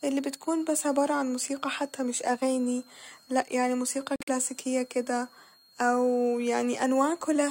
اللي بتكون بس عبارة عن موسيقى حتى مش اغاني ، لا يعني موسيقى كلاسيكية كده اويعني انواع كلها